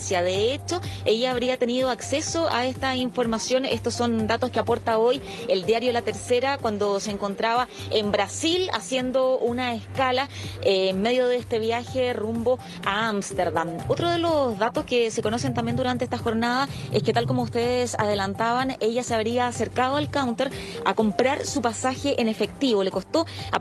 De hecho, ella habría tenido acceso a esta información. Estos son datos que aporta hoy el diario La Tercera cuando se encontraba en Brasil haciendo una escala eh, en medio de este viaje rumbo a Ámsterdam. Otro de los datos que se conocen también durante esta jornada es que tal como ustedes adelantaban, ella se habría acercado al counter a comprar su pasaje en efectivo. Le costó